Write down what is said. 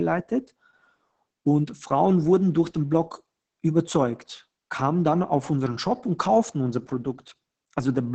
weitergeleitet. Und Frauen wurden durch den Blog überzeugt, kamen dann auf unseren Shop und kauften unser Produkt. Also der